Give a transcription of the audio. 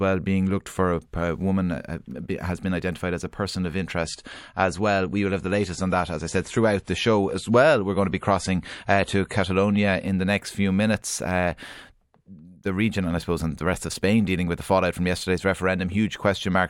well being looked for. A, uh, a woman uh, has been identified as a person of interest as well. We will have the latest on that, as I said, throughout the show as well. We're going to be crossing uh, to Catalonia in the next few minutes. Uh, the region and I suppose and the rest of Spain dealing with the fallout from yesterday's referendum. Huge question marks